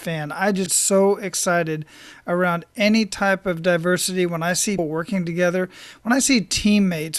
fan. I just get so excited around any type of diversity when I see working together, when I see teammates,